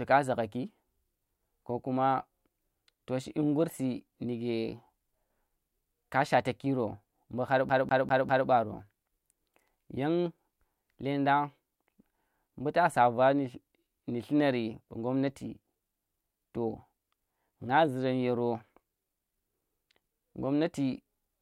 toka saghaki ko kuma to shi yingur si nu̱ ka ka shwataki ro mbu har baro yan legndang mbu ta sa vaa nu llinari mbu gomnati to nga zuran yoro gomnati